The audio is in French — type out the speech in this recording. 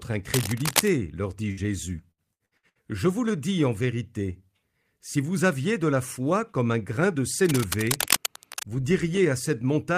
incrédulité, leur dit Jésus. Je vous le dis en vérité, si vous aviez de la foi comme un grain de sénévé, vous diriez à cette montagne